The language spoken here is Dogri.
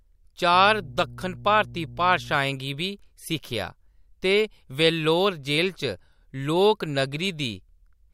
चार दक्खन भारती भाषाएं गी बी सिक्खेआ ते वेल्लोर जे‌‌ल च लोक नगरी दी